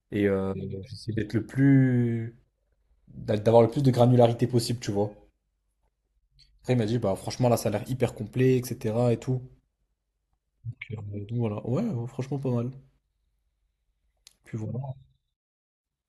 Et euh, j'ai essayé d'être le plus, d'a- d'avoir le plus de granularité possible, tu vois. Après, il m'a dit, bah franchement, là, ça a l'air hyper complet, etc. et tout. Donc, euh, donc voilà, ouais, ouais, franchement, pas mal. Puis voilà.